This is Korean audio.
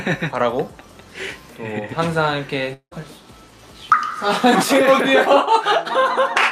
바라고 또 항상 이렇게 행복할 수 아, 제목이요.